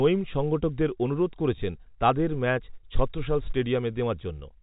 নঈম সংগঠকদের অনুরোধ করেছেন তাদের ম্যাচ ছত্রসাল স্টেডিয়ামে দেওয়ার জন্য